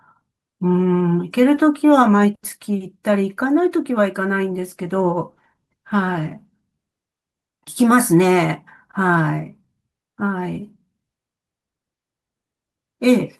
うん、行けるときは毎月行ったり、行かないときは行かないんですけど、はい。聞きますね。はい。はい。え